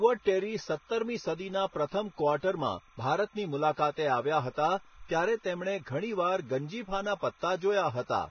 Edward Terry સત્તરમી સદીના પ્રથમ ક્વાર્ટરમાં ભારતની મુલાકાતે આવ્યા હતા ત્યારે તેમણે ઘણીવાર ગંજીફાના પત્તા જોયા હતા.